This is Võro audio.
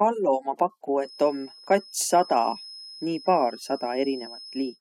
Kallo ma paku, et om katssada, nii paarsada erinevat liiki.